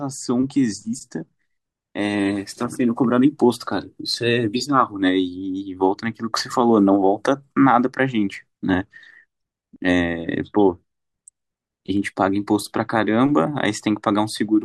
que exista é, está sendo cobrado imposto, cara. Isso é bizarro, né? E, e volta naquilo que você falou, não volta nada pra gente, né? É, pô, A gente paga imposto pra caramba, aí você tem que pagar um seguro